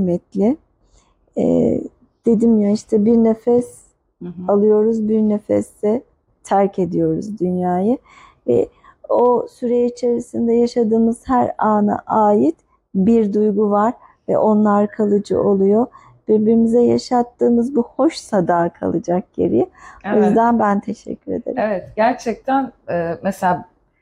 kıymetli. E, dedim ya işte bir nefes hı hı. alıyoruz, bir nefeste terk ediyoruz dünyayı ve o süre içerisinde yaşadığımız her ana ait bir duygu var ve onlar kalıcı oluyor. Birbirimize yaşattığımız bu hoş sada kalacak geriye. Evet. O yüzden ben teşekkür ederim. Evet gerçekten e, mesela